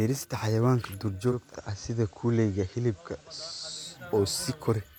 Beerista xayawaanka duurjoogta ah sida kuleyga hilibka oo sii